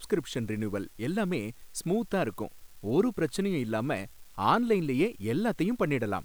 Subscription renewal எல்லாமே ஸ்மூத்தா இருக்கும், ஒரு பிரச்சனையும் இல்லாம ஆன்லைன்லயே எல்லாத்தையும் பண்ணிடலாம்.